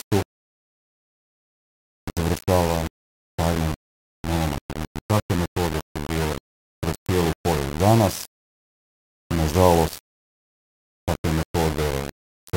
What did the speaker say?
završava spaljen na lomači. Znači, takve metode su bile kroz cijelu povijest danas. Nažalost, takve metode se